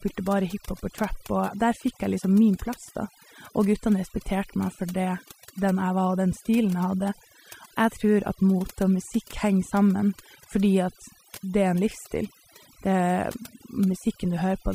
spilte bare hiphop og trap, og der fikk jeg liksom min plass, da. Og guttene respekterte meg for det, den jeg var, og den stilen jeg hadde. Jeg tror at mot og musikk henger sammen, fordi at det er en livsstil. Det er musikken du hører på,